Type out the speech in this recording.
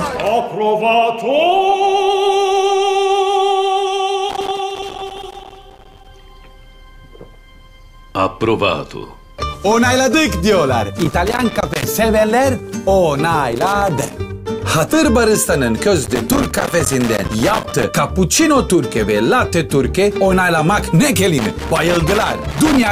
Approvato. Approvato. Onayladık diyorlar. İtalyan kafe severler onayladı. Hatır Barista'nın Közde Türk kafesinden yaptığı cappuccino turke ve latte turke onaylamak ne kelime. Bayıldılar. Dünyada